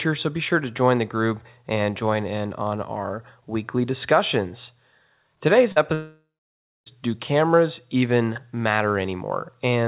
So be sure to join the group and join in on our weekly discussions. Today's episode Do cameras even matter anymore? And